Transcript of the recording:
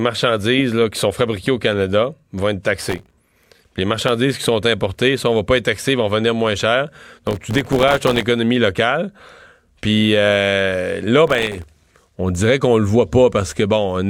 marchandises là, qui sont fabriquées au Canada vont être taxées. les marchandises qui sont importées, si on va pas être taxées, vont venir moins cher. Donc, tu décourages ton économie locale. Puis euh, là, ben, on dirait qu'on le voit pas parce que, bon,